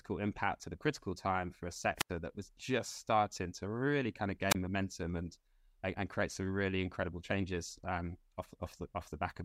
impact at a critical time for a sector that was just starting to really kind of gain momentum and and create some really incredible changes um, off off the off the back of